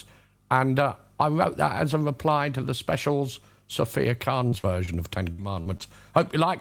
And uh, I wrote that as a reply to the specials Saffiyah Khan's version of Ten Commandments. Hope you liked